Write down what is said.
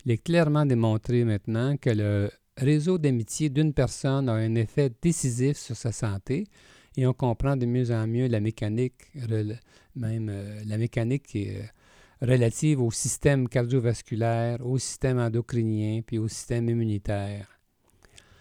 Il est clairement démontré maintenant que le réseau d'amitié d'une personne a un effet décisif sur sa santé et on comprend de mieux en mieux la mécanique, même euh, la mécanique euh, relative au système cardiovasculaire, au système endocrinien, puis au système immunitaire.